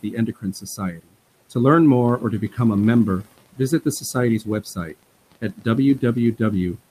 the Endocrine Society. To learn more or to become a member, visit the Society's website at www.endocrine.org.